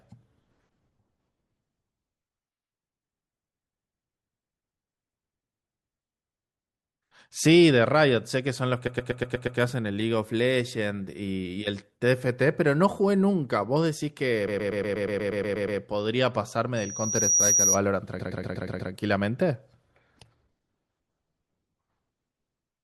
Sí, de Riot, sé que son los que hacen el League of Legends y, y el TFT, pero no jugué nunca. ¿Vos decís que podría pasarme del Counter-Strike al Valorant tranquilamente?